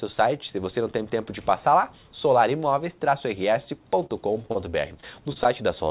o site, se você não tem tempo de passar lá, solarimóveis-rs solarvest.com.br. No site da Solar